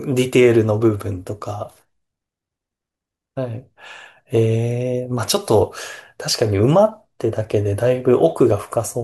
う。ディテールの部分とか。はい。ええまあちょっと、確かに馬ってだけでだいぶ奥が深そ